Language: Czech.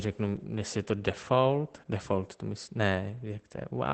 neřeknu, jestli je to default, default to myslím, ne, jak to je,